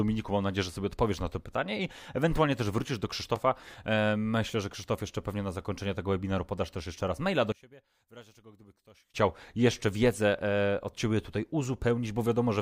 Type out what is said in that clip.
Dominiku, mam nadzieję, że sobie odpowiesz na to pytanie i ewentualnie też wrócisz do Krzysztofa. E, myślę, że Krzysztof jeszcze pewnie na zakończenie tego webinaru podasz też jeszcze raz maila do siebie, w razie czego gdyby ktoś chciał jeszcze wiedzę e, od Ciebie tutaj uzupełnić, bo wiadomo, że